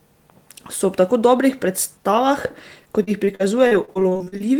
So ob tako dobrih predstavah, kot jih prikazujejo, ulovljivi?